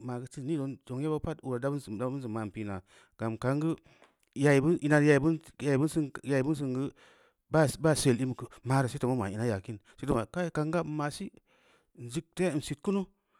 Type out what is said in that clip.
ma’a son nii gə azuŋ zoŋ yeba’a pa’at o’ ra’a bə səm-da’a basən mana pii naa gam ka’an gə yayii ba ina’a ra yayii ba yayii ba sam gə- yayii ba son gə ba’a ba’a sɛ am la, a’a ra soo se tph mə ma’a ina’a ye a’a kiin siik bə baa’ kai ka’an ga’a an ma’a soo ən ka’am ga’a am, a’a sii ən siik ten ən sitku’unu’u